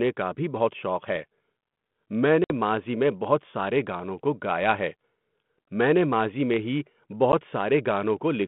کا بھی بہت شوق ہے۔ میں نے ماضی میں بہت سارے گانوں کو گایا ہے۔ میں نے ماضی میں ہی بہت سارے گانوں کو